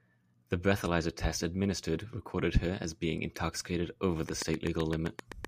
The breathalyzer test administered recorded her as being intoxicated over the state legal limit.